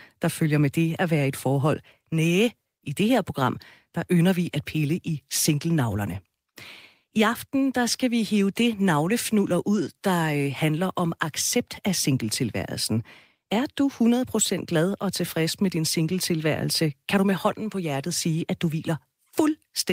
der følger med det at være i et forhold. Næh, i det her program, der ynder vi at pille i single-navlerne. I aften der skal vi hive det navlefnuller ud, der øh, handler om accept af singletilværelsen. Er du 100% glad og tilfreds med din singletilværelse, kan du med hånden på hjertet sige, at du hviler fuldstændig